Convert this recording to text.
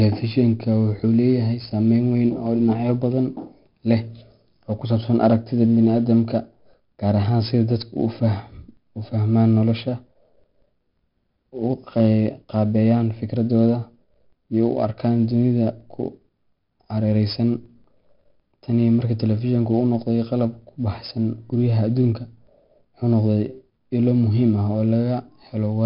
Telefishenka wuxuu leeyahay saameyn weyn oo dhinacyo badan leh oo ku saabsan aragtida bini’aadamka, gaar ahaan sida dadku u fahmaan nolosha, u qaabeeyaan fikirradooda, iyo u arkaan dunida ku hareeraysan. Tan iyo markii telefishenka uu noqday qalab ku baahsan guryaha adduunka, wuxuu noqday ilo muhiim ah oo laga helo